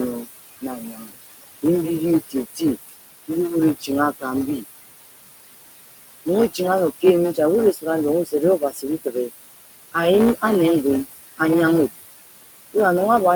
nyo na anyanghm. Eyim biri eti eti mbi wut echingha Nong echingha ano Ka eyim nchane, wut asura nyom wut se de Obasi, bitibhe ayim anne ngun anyanghe wut. So that nong akho